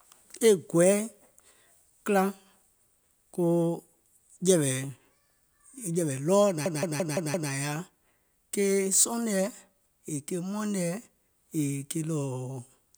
e gɔɛɛ kìla koo jɛ̀wɛ̀, jɛ̀wɛ̀ nɔɔnɔŋ nȧŋ yaȧ, ke sɔnèɛ, mɔnèɛ, yèè ke ɗɔ̀ɔ̀